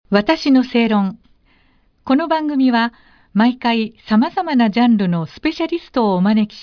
私の正論。この番組は毎回様々なジャンルのスペシャリストをお招きし